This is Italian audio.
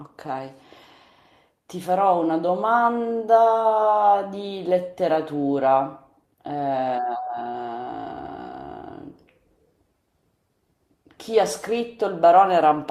okay. Ti farò una domanda di letteratura. Ehm, chi ha scritto Il barone